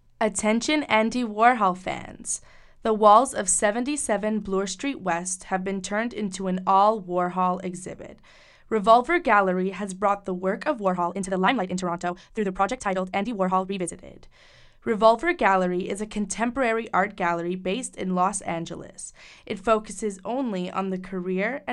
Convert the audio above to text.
Attention Andy Warhol fans. The walls of 77 Bloor Street West have been turned into an all Warhol exhibit. Revolver Gallery has brought the work of Warhol into the limelight in Toronto through the project titled Andy Warhol Revisited. Revolver Gallery is a contemporary art gallery based in Los Angeles. It focuses only on the career